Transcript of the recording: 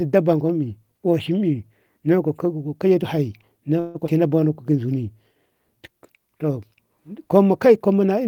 daban ko me oshi me ka eto hi ka tina bune ko ka zoni to kai kum na